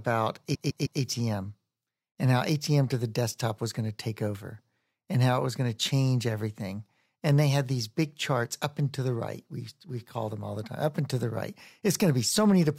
about ATM and how ATM to the desktop was going to take over and how it was going to change everything. And they had these big charts up and to the right. We, we call them all the time up and to the right. It's going to be so many